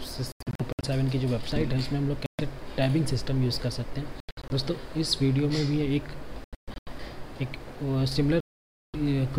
tabs Drupal seven की जो website है उसमें हम लोग कैसे टैबिंग सिस्टम यूज़ कर सकते हैं दोस्तों इस वीडियो में भी एक एक सिमिलर